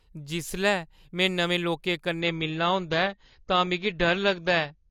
जिसलै में नमें लोकें कन्नै मिलना होंदा ऐ तां मिगी डर लगदा ऐ।